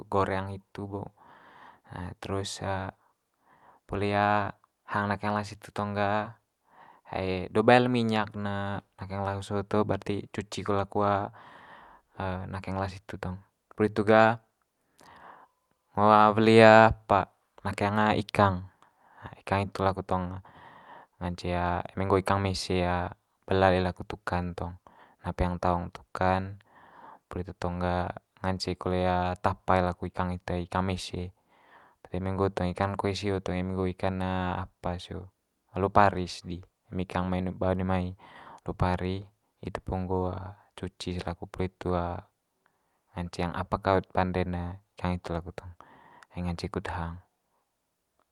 goreng hitu bo terus poli hang nakeng ela situ tong ga do bael minyak ne nakeng ela so to barti cuci kole laku nakeng ela situ tong. Poli hitu gah ngo weli apa nakeng ikang. Ikang itu laku tong ngance eme nggo ikang mese bela de laku tuka'n tong, na peang taong tuka'n poli itu tong ga ngance kole tapa i laku ikang itu ai ikang mese. Eme nggo tong ikan koe sio tong eme nggo ikan apa sio olo pari's di eme ikang ba one mai, olo pari hitu po nggo cuci's laku poli itu nganceng apa kaut pande'n ikang itu laku tong ngance kut hang.